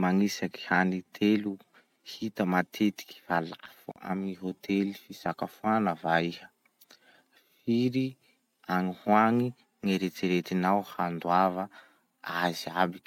magnisaky hany telo hita matetiky fa lafo amy gny hotely fisakafoana va iha? Firy agny ho agny gn'eritseretinao handoava azy aby